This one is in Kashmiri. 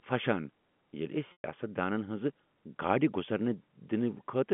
پھۄشان ییٚلہ أسۍ سیاست دانن ہنٛزٕ گاڑِ گزرنہٕ دنہٕ خٲطرٕ